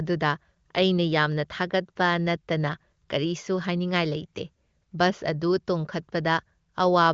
ꯑꯗꯨꯗ ꯑꯩꯅ ꯌꯥꯝꯅ ꯊꯥꯒꯠꯄ ꯅꯠꯇꯅ ꯀꯔꯤꯁꯨ ꯍꯥꯏꯅꯤꯡꯉꯥꯏ ꯂꯩꯇꯦ ꯫ ꯕꯁ ꯑꯗꯨ ꯇꯣꯡꯈꯠꯄꯗ ꯑꯋꯥꯕ